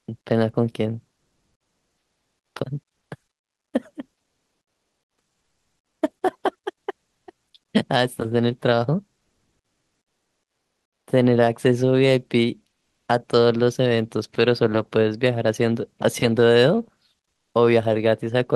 ¿Pena con quién? Con- Ah, estás en el trabajo. Tener acceso VIP a todos los eventos, pero solo puedes viajar haciendo, haciendo dedo. o viajar gratis a